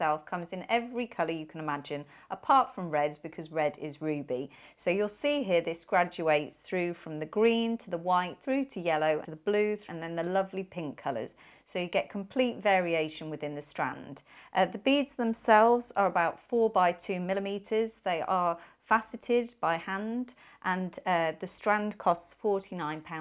itself comes in every colour you can imagine apart from red because red is ruby. So you'll see here this graduates through from the green to the white through to yellow to the blue and then the lovely pink colours. So you get complete variation within the strand. Uh, the beads themselves are about 4 by 2 millimetres. They are faceted by hand and uh, the strand costs £49.50.